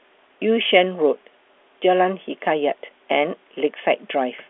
Yung Sheng Road Jalan Hikayat and Lakeside Drive